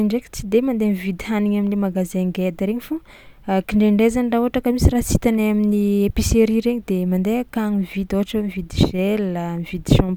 ndraiky tsy de mandeha mividy hanigny am'le magasin geda regny fô a kindraindray zany raha ohatra ka misy raha tsy hitanay amin'ny épicerie regny de mandeha akagny mividy ôhatra hoe mividy gel a, mividy